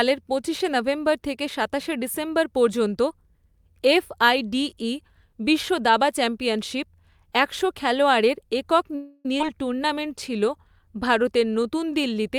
সালের পঁচিশশে নভেম্বর থেকে সাতাশে ডিসেম্বর পর্যন্ত, এফ আই ডী ই বিশ্ব দাবা চ্যাম্পিয়নশিপ একশো খেলোয়াড়ের একক নির্মূল টুর্নামেন্ট ছিল ভারতের নতুন দিল্লি,